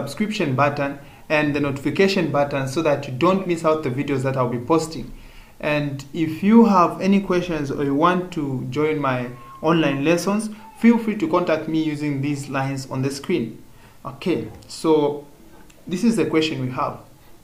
subscription button and the notification button so that you don't miss out the videos that I'll be posting. And if you have any questions or you want to join my online lessons, feel free to contact me using these lines on the screen. Okay, so this is the question we have.